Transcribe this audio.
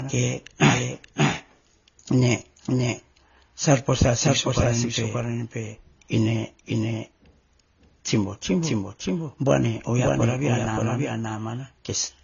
Ke salposa sivi sakorane pe ine tsibo. Tsibo boane oia koravei anamana